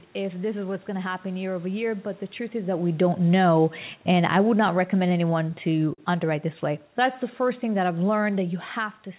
if this is what's going to happen year over year, but the truth is that we don't know. And I would not recommend anyone to underwrite this way. That's the first thing that I've learned that you have to